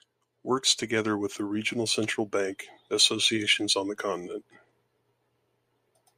Works together with the Regional Central Bank Associations on the Continent.